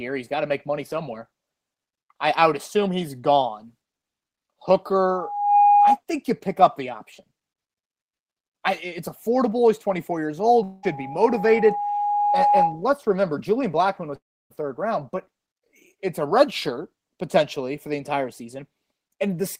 year. He's got to make money somewhere. I, I would assume he's gone. Hooker, I think you pick up the option. I, it's affordable. He's 24 years old. should be motivated and, and let's remember, Julian Blackmon was the third round, but it's a red shirt potentially for the entire season. And the